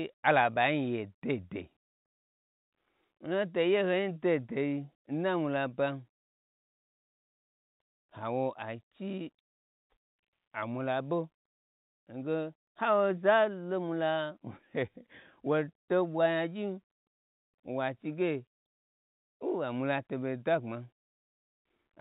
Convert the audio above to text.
ala ɓa nyi ye deidei n hoto ye honi deidei n na mwula pa hawo ai chi a mwula ɓo n ha wo zalo mwula woto ɓwa nya gyin mwa chi ge u u amwu la to ɓei dagbmam